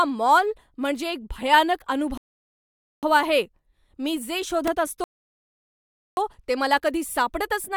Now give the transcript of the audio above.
Mall म्हणजे एक भयानक अनुभव आहे. मी जे शोधत असतो ते मला कधी सापडतच